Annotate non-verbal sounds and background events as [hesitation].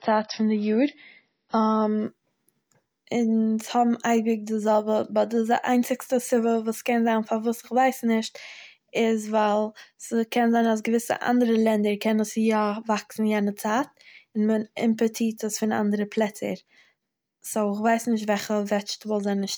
צייט פון די יאר, [hesitation] אונז האבן אייביג די זעלבע, באט די איינציגסטע סיבה וואס קען זיין פארוואס איך ווייס נישט איז ווייל ס'קען זיין אז געוויסע אנדערע לענדער קען עס יא וואקסן יענער צייט און מ'אימפארטירט עס פון אנדערע פלעצער, סוי איך ווייס נישט וועלכע וועטשטעבולס זענען נישט